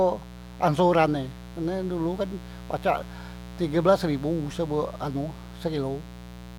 angsuran e karne dulu kan pacak tige belas ribu se bo anu sekilo